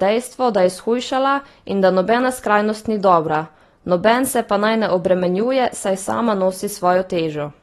dejstvo, da je shujšala, in da nobena skrajnost ni dobra: 'Noben se pa naj ne obremenjuje, saj sama nosi svojo težo.